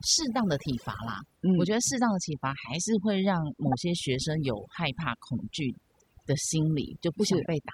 适当的体罚啦，嗯，我觉得适当的体罚还是会让某些学生有害怕、恐惧的心理，就不想被打